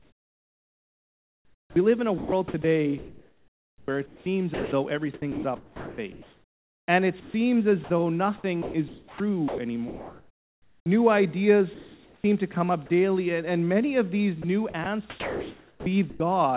We live in a world today where it seems as though everything is up for debate, and it seems as though nothing is true anymore. New ideas seem to come up daily, and many of these new answers leave God